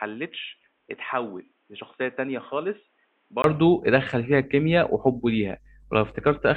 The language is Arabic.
اتحلتش اتحول لشخصيه تانية خالص برضو ادخل فيها الكيمياء وحبه ليها ولو افتكرت اخر